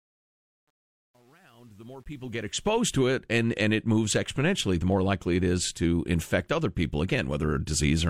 there is around, the more people get exposed to it, and and it moves exponentially. The more likely it is to infect other people again, whether a disease or